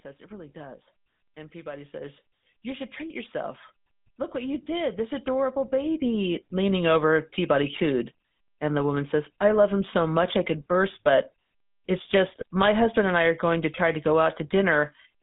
says, It really does. And Peabody says, You should treat yourself. Look what you did. This adorable baby leaning over Peabody cooed. And the woman says, I love him so much I could burst, but it's just my husband and I are going to try to go out to dinner.